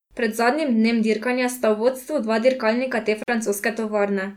Pred zadnjim dnem dirkanja sta v vodstvu dva dirkalnika te francoske tovarne.